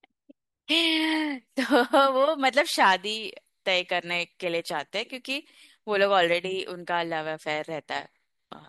तो वो मतलब शादी तय करने के लिए चाहते हैं क्योंकि वो लोग ऑलरेडी उनका लव अफेयर रहता है अ,